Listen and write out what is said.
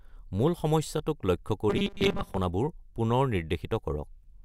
মূল সমস্যাটোক লক্ষ্য কৰি এই বাসনাবোৰ পুনৰ নিৰ্দেশিত কৰক।